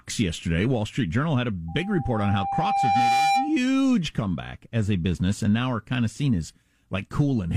yesterday. Wall Street Journal had a big report on how Crocs have made a huge comeback as a business and now are kind of seen as like cool and